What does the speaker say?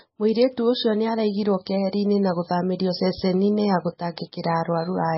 Mũirĩtu ũcio nĩaraigirwo kehera-inĩ na gũthamĩrio ceceni-inĩ ya gũtangĩkĩra arwaru a